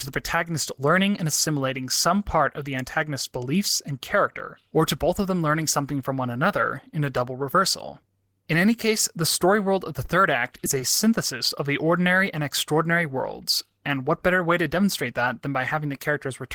to the protagonist learning and assimilating some part of the antagonist's beliefs and character, or to both of them learning something from one another in a double reversal. In any case, the story world of the third act is a synthesis of the ordinary and extraordinary worlds, and what better way to demonstrate that than by having the characters